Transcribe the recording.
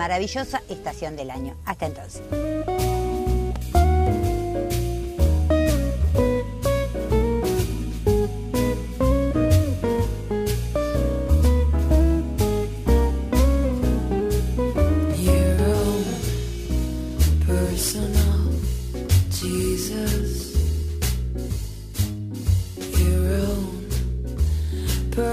maravillosa estación del año. Hasta entonces. personal, Jesus. Your own